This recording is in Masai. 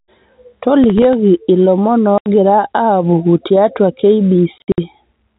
tolikioki ilomon oogira aapuku tiatu k.b.c